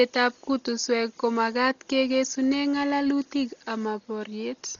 ap kutuswek ko makat kekesune ng'alalutik ama poryet.